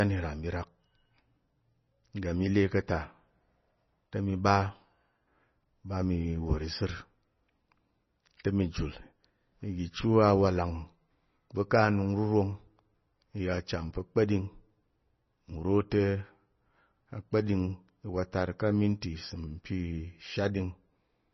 iram mi rak ga mi le ka̱ ta te mi ɓa, ɓa mi wòr izər te mi jul igi chu awalang va ka anung rurong i yà acham pa̱ kpəɗing nro te akpəɗing i watar ka aminti isəm pi ishaɗing